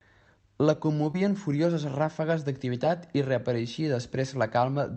La commovien furioses ràfegues d'activitat i reapareixia després la calma